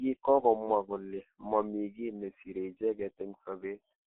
kii kokomwa kole momi ki nesirei icheket eng sabet.